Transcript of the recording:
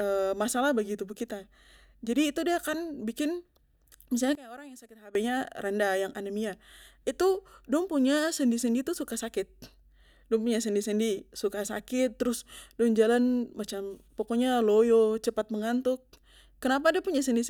masalah bagi tubuh kita jadi itu de akan bikin misalnya kaya orang yang sakit hbnya rendah yang anemia itu dong punya sendi sendi itu suka sakit dong punya sendi sendi suka sakit trus dong jalan macam pokoknya loyo cepat mengantuk kenapa de punya sendi